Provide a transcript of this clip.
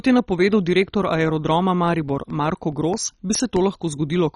Kot je napovedal direktor Aerodroma Maribor Marko Gros, bi se to lahko zgodilo